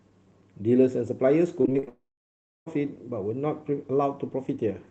dealers and suppliers could make a profit but were not to allowed to profiteer